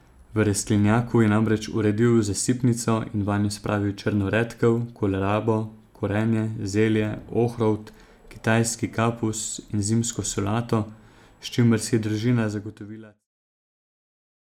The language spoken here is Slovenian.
V rastlinjaku je namreč uredil zasipnico in vanjo spravil črno redkev, kolerabo, korenje, zelje, ohrovt, kitajski kapus in zimsko solato, s čimer si je družina zagotovila celoletno samopreskrbo.